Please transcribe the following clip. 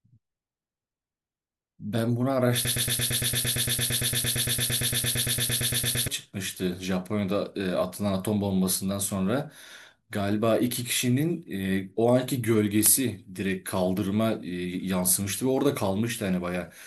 Ben bunu araştırmadım. çıkmıştı. Japonya'da e, atılan atom bombasından sonra galiba iki kişinin e, o anki gölgesi direkt kaldırıma e, yansımıştı ve orada kalmıştı hani bayağı.